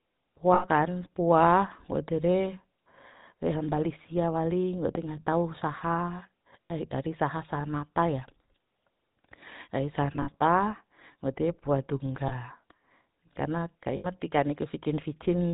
Pua kan pua wau ede re weha mbali sia wali ngo ede nga tau saha dari dari saha saha nata ya dari sah nata ngo ede pua dungga karna ka ima ti kani ku ficin ficin